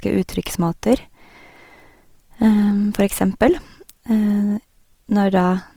uttrykksmåter, for eksempel, når da,